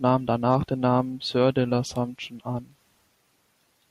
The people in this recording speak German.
nahm danach den Namen Sœurs de l'Assomption an.